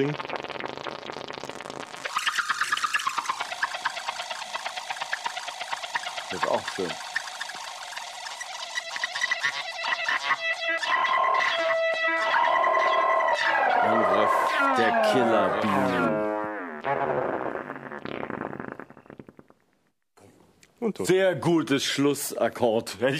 bringen. Schön. Angriff der Killerbienen. Und tot. Sehr gutes Schlussakkord, hätte ich